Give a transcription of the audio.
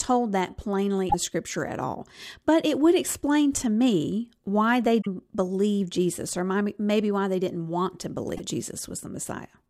told that plainly the scripture at all. But it would explain to me why they didn't believe Jesus, or maybe why they didn't want to believe that Jesus was the Messiah.